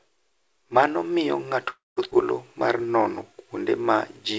Mano miyo ng'ato thuolo mar nono kuonde ma ji